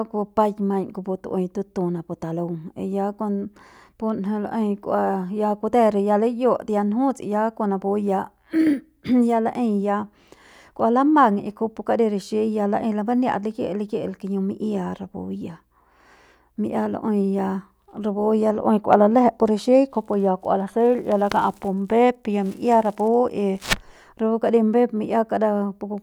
bupaik kupu maiñ tu'uei tutu napu talung y ya kuan punje lu'uei k'ua ya kute re ya liñut ya njuts ya kon napu ya ya laei ya kua lamang kuju pu kari rixiñ ya laei ya bania'at liki'il liki'il kiñu mi'ia rapu ya mi'ia lu'uei ya rapu ya lu'uei kua lulejep pu rixiñ kujupu ya kua laseil ya laka'at pumbep ya mi'ia rapu y rapu kari mbep mi'ia kara